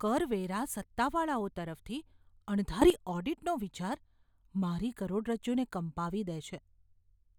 કરવેરા સત્તાવાળાઓ તરફથી અણધારી ઓડિટનો વિચાર મારી કરોડરજ્જુને કંપાવી દે છે.